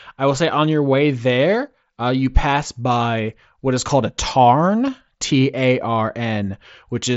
I will say on your way there, uh, you pass by what is called a tarn. T A R N, which